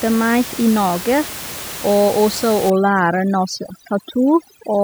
meg i Norge, og også å lære norsk kultur og vane og tradisjon.